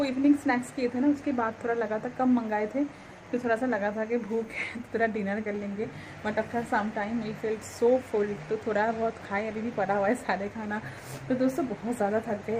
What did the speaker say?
evening snacks किए थे ना उसके बाद थोड़ा लगा था कम मंगाए थे तो थोड़ा सा लगा था कि भूख है तो थोड़ा डिनर कर लेंगे but after some time I feel so full तो थोड़ा बहुत खाए अभी भी पड़ा हुआ है सारे खाना तो दोस्तों बहुत ज़्यादा थक गए